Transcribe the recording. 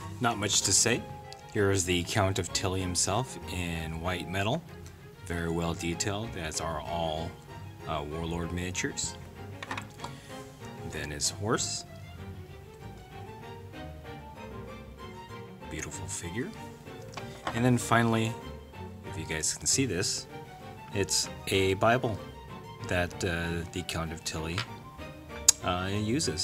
Not much to say. Here is the Count of Tilly himself in white metal. Very well detailed, as are all uh, Warlord miniatures. Then his horse beautiful figure. And then finally, if you guys can see this, it's a Bible that uh, the Count of Tilly uh, uses